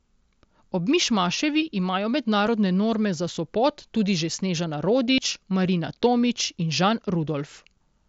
Ob Mišmaševi imajo mednarodne norme za Sopot tudi že Snežana Rodič, Marina Tomič in Žan Rudolf.